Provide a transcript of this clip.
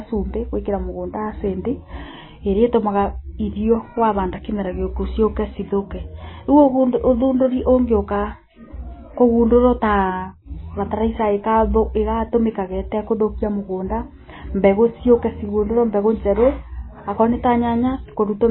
cumbĩ, gwĩkĩra mũgũnda acid ĩrĩa ĩtũmga irio wabanda kĩmera gĩũku ciũke cithũke. Rĩu ũthundũri ũngĩũka kũgundũrwo ta bataraica ĩgatũmikaga ĩtaguthũkia mũgũnda, mbegũ ciũke cigundũrwo mbegũ njerũ okorwo nĩ ta nyanya kũrutwo